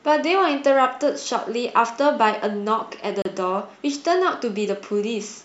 but they were interrupted shortly after by a knock at the door which turned out to be the police